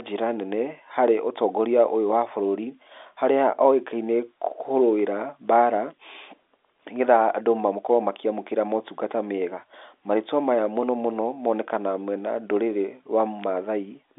njĩra nene harĩ ũtongoria ũyũ wa bũrũri, harĩa oĩkaine kũrũĩra mbaara, nĩgetha andũ makorwo makĩamũkĩra motungata mega. Marĩtwa maya mũno mũno monekanaga mwena wa ndũrĩrĩ wa Maathai